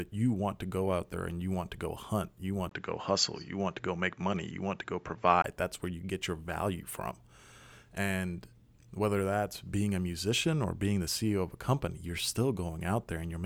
that you want to go out there and you want to go hunt, you want to go hustle, you want to go make money, you want to go provide. That's where you get your value from. And whether that's being a musician or being the CEO of a company, you're still going out there and you're